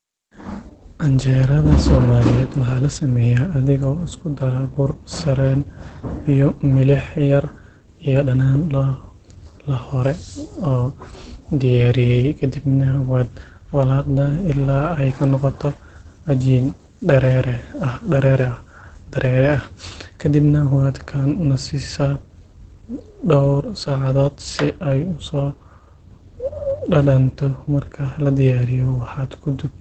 Canjeerada Soomaaliyeed waxa la sameeyaa adiga oo isku dara bur sarreen biyo milix yar iyo dhanaan la hore u diyaariyey kadibna waad walaaqdaa ilaa ay ka noqoto cajiin dareere ah kadibna waad ka nasisaa dhowr saacadood si ay u soo dhadhanto marka la diyaariyo waxaad ku dubtaa